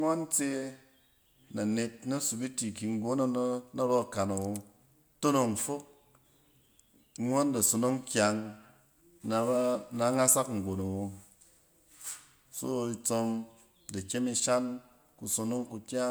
ngↄn tse na anet na sibit ke nggon ngↄn na-narↄ ikan awo, tonong fok ngↄn da sonong kyang naba, na angasak nggon awo. So itsↄm da kyem isha kusonong kukyang.